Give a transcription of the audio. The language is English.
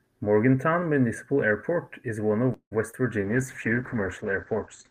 Morgantown Municipal Airport is one of West Virginia's few commercial airports.